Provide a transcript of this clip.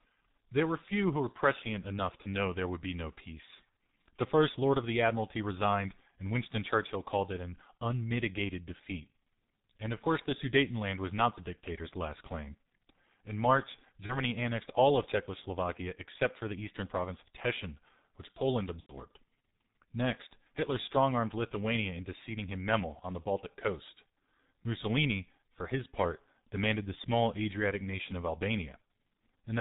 There were few who were prescient enough to know there would be no peace. The first Lord of the Admiralty resigned, and Winston Churchill called it an unmitigated defeat. And of course, the Sudetenland was not the dictator's last claim. In March, Germany annexed all of Czechoslovakia except for the eastern province of Teschen, which Poland absorbed. Next, Hitler strong armed Lithuania into ceding him Memel on the Baltic coast. Mussolini, for his part, demanded the small Adriatic nation of Albania. In the